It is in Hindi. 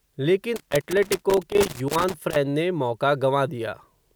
लेकिन एटलेटिको के युआनफ़्रैन ने मौक़ा गँवा दिया.